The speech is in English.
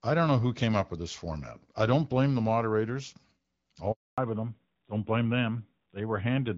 I don't know who came up with this format. I don't blame the moderators, all five of them. Don't blame them. They were handed